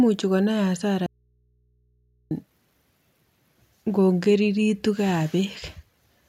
imuchi konai hasaraishek ngongerigitu bek.